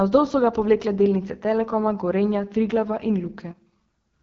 Navzdol so ga povlekle delnice Telekoma, Gorenja, Triglava in Luke.